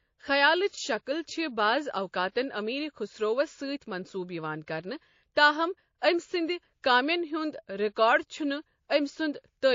خیالٕچ شکٕل چھِ بعض اوقاتَن امیر خسروَس سۭتۍ منسوب یِوان کرنہٕ، تاہم أمۍ سٕنٛدِ کامٮ۪ن ہُنٛد ریکارڈ چھُنہٕ أمۍ سُنٛد